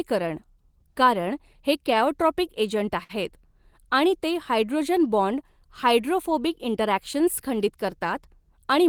कारण हे chaotropic agent आहेत आणि ते हायड्रोजन बाँड हायड्रोफोबिक इंटरॅक्शन्स खंडित करतात आणि